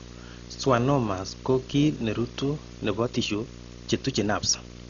Schwannomas ko kiiy ne ruutu nebo tissue che tuuche nerves .